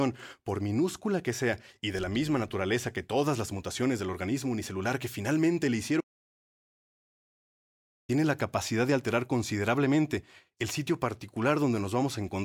por minúscula que sea, y de la misma naturaleza que todas las mutaciones del organismo unicelular que finalmente le hicieron tiene la capacidad de alterar considerablemente el sitio particular donde nos vamos a